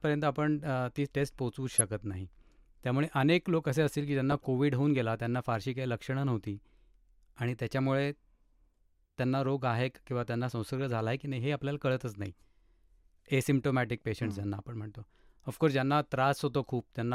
आपण ती टेस्ट पोचवू शकत नाही त्यामुळे अनेक लोक असे असतील की ज्यांना कोविड होऊन गेला त्यांना फारशी काही लक्षणं नव्हती आणि त्याच्यामुळे त्यांना रोग आहे किंवा त्यांना संसर्ग झाला आहे की नाही हे आपल्याला कळतच नाही एसिम्टोमॅटिक पेशंट ज्यांना आपण म्हणतो ऑफकोर्स ज्यांना त्रास होतो खूप त्यांना